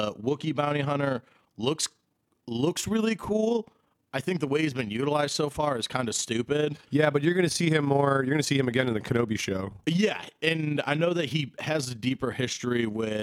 Wookiee bounty hunter, looks looks really cool. I think the way he's been utilized so far is kind of stupid. Yeah, but you're going to see him more. You're going to see him again in the Kenobi show. Yeah, and I know that he has a deeper history with